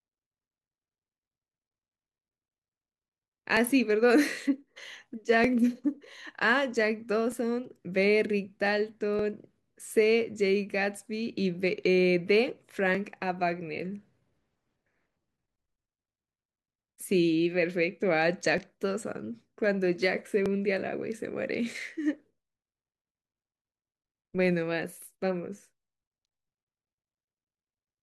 Ah, sí, perdón. Jack, A. Jack Dawson, B. Rick Dalton, C. Jay Gatsby y B- eh, D. Frank A. Bagnell. Sí, perfecto. A. Jack Dawson. Cuando Jack se hunde al agua y se muere. Bueno, más, vamos.